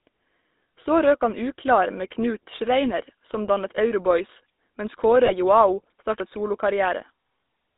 Så røk han uklar med Knut Schreiner, som dannet Euroboys, mens Kåre Joao startet solokarriere.